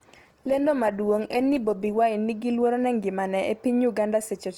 lendo maduong' en ni Bobi Wine 'ni gi luoro ne ngimane' e piny Uganda seche